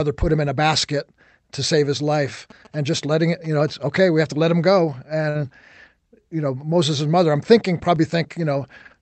mother put him in a basket to save his life, and just letting it. You know, it's okay. We have to let him go. And you know, Moses' mother. I'm thinking probably think you know